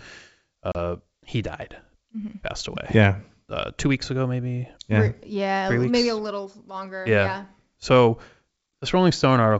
uh, he died, mm-hmm. passed away. Yeah. Uh, two weeks ago, maybe. Yeah. yeah, maybe a little longer. Yeah. yeah. So this Rolling Stone article